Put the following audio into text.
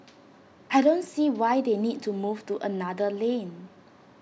I don't see why they need to move to another lane